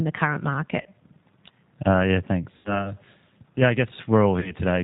the current market? Uh, yeah, thanks. yeah, I guess we're all today